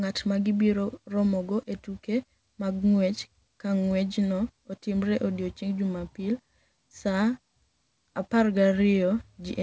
ng’at ma gibiro romogo e tuke mag ng’wech ka ng’wechno otimre e odiechieng’ Jumapil saa 12:00